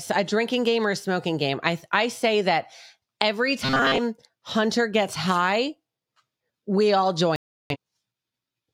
a drinking game or a smoking game. I, I say that every time Hunter gets high, we all join